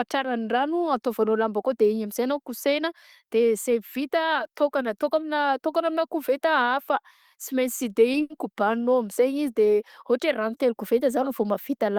fatraragn'ny rano ataovanao lamba akao de igny amzay no koseagna de zay vita ataokagna ataoko atokagna aminà koveta afa sy mainsy de igny kobaninao amzay izy de ôhatra hoe rano telo koveta zany vao mavita